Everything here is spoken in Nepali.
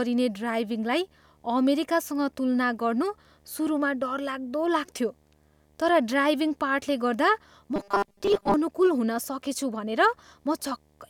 गरिने ड्राइभिङलाई अमेरिकासँग तुलना गर्नु सुरुमा डरलाग्दो लाग्थ्यो, तर ड्राइभिङ पाठले गर्दा, म कति अनुकूल हुन सकेछु भनेर म छक्कै